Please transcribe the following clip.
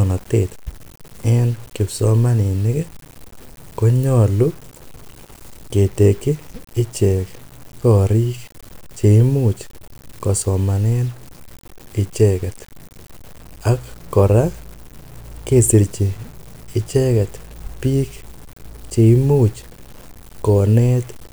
muswongnotet en kipsomaninik konyolu ketekchi ichek korik che imuch kosomanen icheket ak kora kesechi icheket biik cheimuch konet